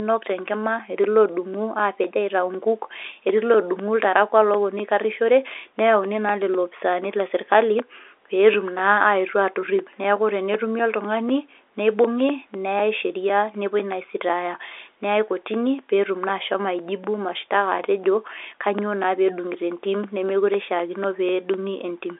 tenkima, etii lodung'u apej aitayu nkuk, etii lodung'u iltarakwa loponu aikarrishore, neyauni naa lelo opisaani lesirkali, petum naa aetuo atorrip. Neeku tenetumi oltung'ani, neibung'i, neyai sheria nepoi naa aisitaaya. Neyai kotini petum naa ashomo ai jibu mashtaka atejo, kanyioo naa pedung'ito entim nemekure ishaakino pedung'i entim.